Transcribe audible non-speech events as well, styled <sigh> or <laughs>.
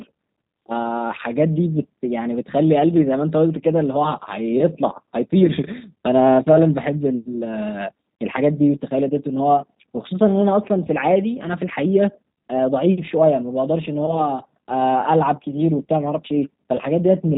آه، حاجات دي بت يعني بتخلي قلبي زي ما انت قلت كده اللي هو ه- هيطلع هيطير <laughs> فانا فعلا بحب ال- آه، الحاجات دي والتخيلات دي ان هو وخصوصا ان انا اصلا في العادي انا في الحقيقه آه، ضعيف شويه ما بقدرش ان هو آه، العب كتير وبتاع ما اعرفش ايه فالحاجات ديت